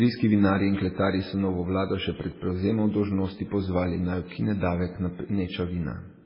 Avstrijski vinarji in kletarji so novo vlado še pred prevzemom dolžnosti pozvali, naj ukine davek na peneča vina.